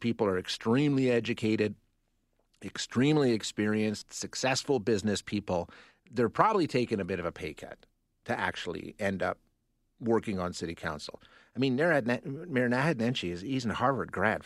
people are extremely educated, extremely experienced, successful business people. They're probably taking a bit of a pay cut to actually end up working on city council. I mean, Mayor Naheed Nenshi is he's a Harvard grad